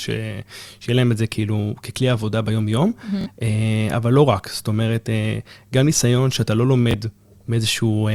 ש... שיהיה להם את זה כאילו ככלי עבודה ביום-יום, mm-hmm. אה, אבל לא רק. זאת אומרת, אה, גם ניסיון שאתה לא לומד מאיזשהו אה,